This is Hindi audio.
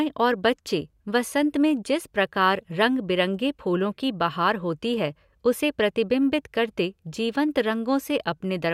और बच्चे वसंत में जिस प्रकार रंग बिरंगे फूलों की बहार होती है उसे प्रतिबिंबित करते जीवंत रंगों से अपने